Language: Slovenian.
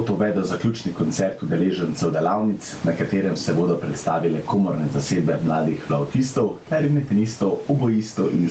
uvedel zaključni koncert udeležencev delavnic, na katerem se bodo predstavile komorne zasedbe mladih flavtistov, klarinetistov, oboistov in